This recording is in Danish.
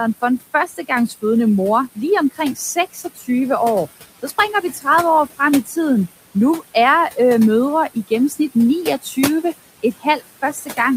for en førstegangsfødende mor lige omkring 26 år. Så springer vi 30 år frem i tiden. Nu er øh, mødre i gennemsnit 29 et halvt første gang,